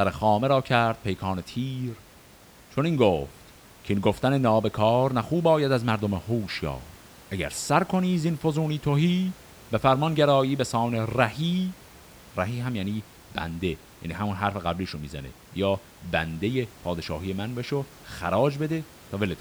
خامه را کرد پیکان تیر چون این گفت که این گفتن نابکار نخوب آید از مردم هوشیار اگر سر کنی زین فزونی توهی به فرمان گرایی به سان رهی رهی هم یعنی بنده یعنی همون حرف قبلیش رو میزنه بیا بنده پادشاهی من بشو خراج بده تا ولت